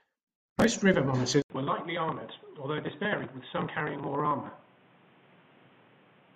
Most river monitors were lightly armored although this varied, with some carrying more armor.